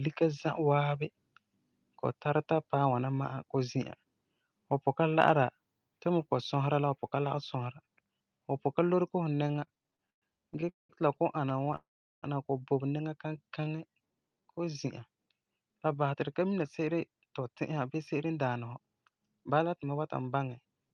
bulika za'a waabi kɔ'ɔm tari ta paɛ ŋwana ma'a kɔ'ɔm zi'a. Fu pugum ka la'ara, ti me kɔ'ɔm sɔsera la fu pugum ka lagum sɔsera, fu pugum la lorege fu niŋa, gee ti la kɔ'ɔm ana ŋwana, kɔ'ɔm bobe niŋa kankaŋi kɔ'ɔm zi'an, ka basɛ ti tu mina se'ere ti fu ti'isera, bii se'ere n daani fu. Bala ti mam bɔta ti n baŋɛ,